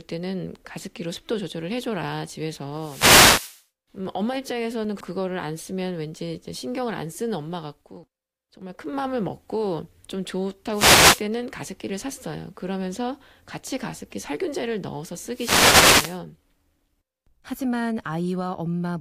때는 가습기로 습도 조절을 해줘라 집에서 음, 엄마 입장에서는 그거를 안 쓰면 왠지 이제 신경을 안 쓰는 엄마 같고 정말 큰 마음을 먹고 좀 좋다고 생각되는 가습기를 샀어요. 그러면서 같이 가습기 살균제를 넣어서 쓰기 시작한 거예요. 하지만 아이와 엄마